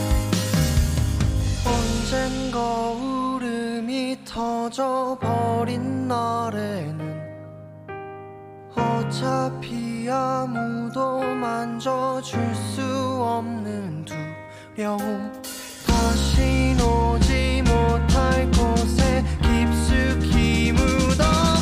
언젠가 울음이 터져버린 날에는 어차피 아무도 만져줄 수 없는 두려움